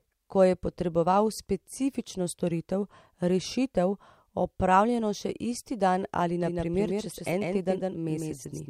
ko je potreboval specifično storitev, rešitev, opravljeno še isti dan ali na primer čez en teden, mesec dni.